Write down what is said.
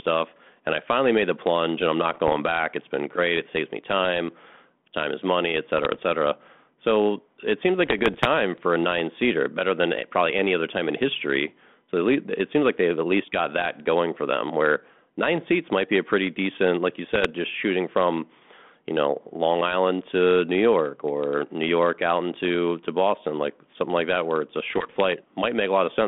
stuff. And I finally made the plunge and I'm not going back. It's been great. It saves me time. Time is money, et cetera, et cetera. So it seems like a good time for a nine seater, better than probably any other time in history. So it seems like they've at least got that going for them where nine seats might be a pretty decent, like you said, just shooting from you know Long Island to New York or New York out into to Boston, like something like that, where it's a short flight, might make a lot of sense